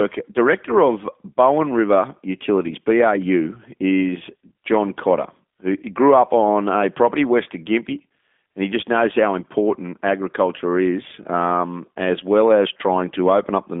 Director of Bowen River Utilities, BRU, is John Cotter, who grew up on a property west of Gympie, and he just knows how important agriculture is, um, as well as trying to open up the